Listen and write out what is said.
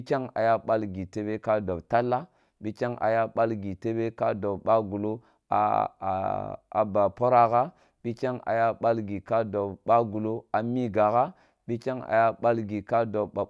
bikyang a ya bal gi tebe ka do gullo poro gha bikyang a ya bal gi ka dob ba gullo a mi gyagha a ya balgi ka dob ba